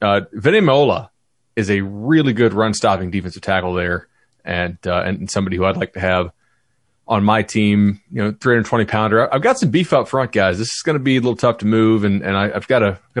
uh, Vinny Mola is a really good run stopping defensive tackle there, and uh, and somebody who I'd like to have on my team. You know, 320 pounder. I've got some beef up front, guys. This is going to be a little tough to move, and and I, have got a got